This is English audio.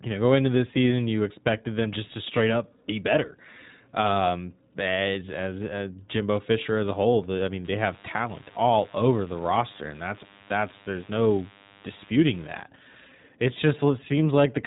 you know go into this season you expected them just to straight up be better um, as, as Jimbo Fisher as a whole the, I mean they have talent all over the roster and that's that's there's no disputing that it's just it seems like the